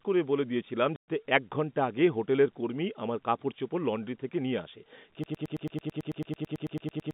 করে বলে দিয়েছিলাম যাতে এক ঘন্টা আগে হোটেলের কর্মী আমার কাপড়চোপড় লন্ড্রি থেকে নিয়ে আসে কিন্তু